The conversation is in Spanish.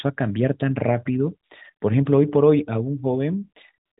a cambiar tan rápido por ejemplo, hoy por hoy a un joven